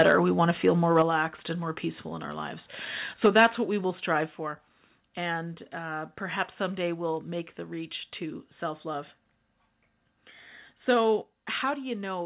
better. We want to feel more relaxed and more peaceful in our lives. So that's what we will strive for. And uh, perhaps someday we'll make the reach to self love. So, how do you know